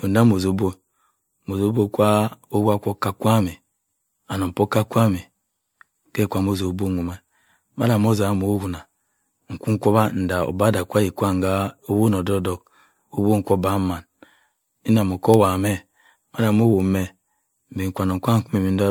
ewunda ma ota obo ma ota obo kwa anong pah okka-kwan atta kwan ote obo woma. nkwu-nguna nta obada kwa ayi-kwan se owon odogh-odogh. mina mmo-womah kwa-nong mbaake ke